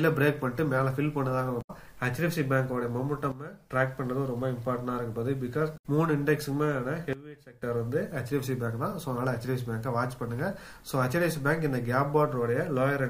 இல்லை பிரேக் பண்ணிட்டு மேலே ஃபில் பண்ணுதாங்க நம்ம ஹெச்டிஎஃப்சி பேங்கோடைய மொமெட்டம்மை ட்ராக் பண்ணுறது ரொம்ப இம்பார்ட்டண்ட்டாக இருக்குது பிகாஸ் மூணு இண்டெக்ஸுமே ஹெவிவேட் செக்டர் வந்து ஹெச்டிஎஃப்சி பேங்க் தான் ஸோ அதனால் ஹெச்டிஎஃப்சி பேங்க்கை வாட்ச் பண்ணுங்கள் ஸோ ஹெச்டிஎஃப்சி பேங்க் இந்த கேப் பார்டருடைய லோயர்